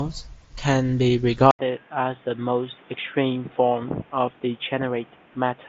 can be regarded as the most extreme form of degenerate matter.